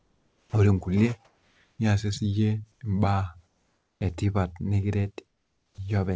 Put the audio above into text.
ore nkulie niasie siiyie imbaak etipat nekiret iyie openy